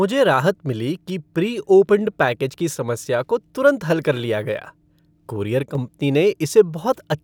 मुझे राहत मिली कि प्री ओपेंड पैकेज की समस्या को तुरंत हल कर लिया गया। कूरियर कंपनी ने इसे बहुत